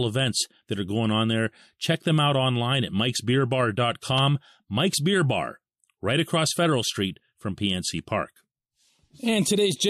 events that are going on there. Check them out online at mikesbeerbar.com. Mike's Beer Bar, right across Federal Street from PNC Park. And today's